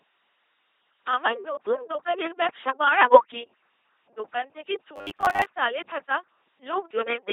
আমার নতুন দোকানের ব্যবসা বাড়াবো কি, দোকান থেকে চুরি করার তালে থাকা লোকজনের